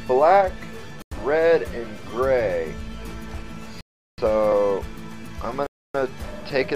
black, red, and gray. So I'm going to take